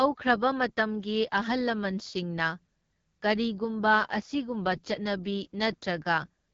ꯍꯧꯈ꯭ꯔꯕ ꯃꯇꯝꯒꯤ ꯑꯍꯜ ꯂꯃꯟꯁꯤꯡꯅ ꯀꯔꯤꯒꯨꯝꯕ ꯑꯁꯤꯒꯨꯝꯕ ꯆꯠꯅꯕꯤ ꯅꯠꯇ꯭ꯔꯒ